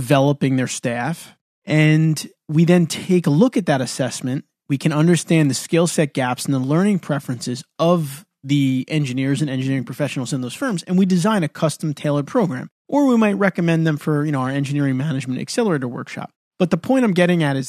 developing their staff. And we then take a look at that assessment. We can understand the skill set gaps and the learning preferences of the engineers and engineering professionals in those firms. And we design a custom tailored program or we might recommend them for, you know, our engineering management accelerator workshop. But the point I'm getting at is